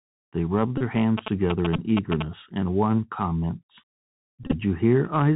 They rub their hands together in eagerness, and one comments: Did you hear,